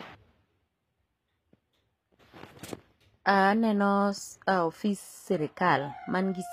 Aneno ofis sirikal man gi